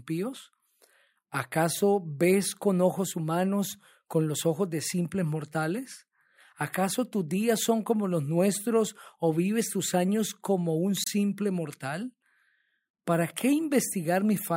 impíos? ¿Acaso ves con ojos humanos, con los ojos de simples mortales? ¿Acaso tus días son como los nuestros o vives tus años como un simple mortal? ¿Para qué investigar mis